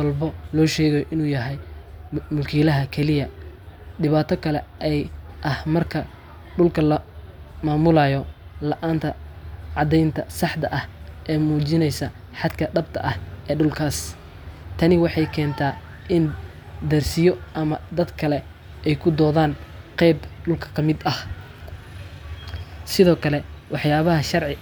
walba loo sheego inuu yahay mulkiilaha kaliya. Dhibaato kale ayaa ah marka dhulka la maamulayo la’aanta caddeyn sax ah oo muujinaysa xadka dhabta ah ee dhulkaas. Tani waxay keentaa in darisyo ama dad kale ay ku doodaan qayb dhulka ka mid ah. Sidoo kale, waxyaabaha sharci